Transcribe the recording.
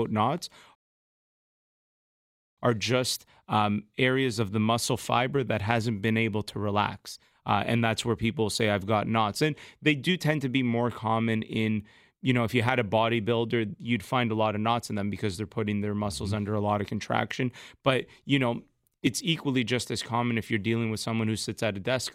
knots, are just um, areas of the muscle fiber that hasn't been able to relax, uh, and that's where people say I've got knots, and they do tend to be more common in you know, if you had a bodybuilder, you'd find a lot of knots in them because they're putting their muscles mm-hmm. under a lot of contraction. But, you know, it's equally just as common if you're dealing with someone who sits at a desk